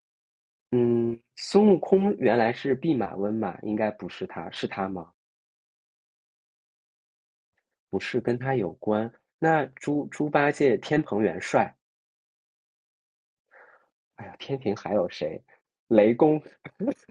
嗯，孙悟空原来是弼马温嘛，应该不是他，是他吗？不是跟他有关。那猪猪八戒天蓬元帅。哎呀，天庭还有谁？雷公、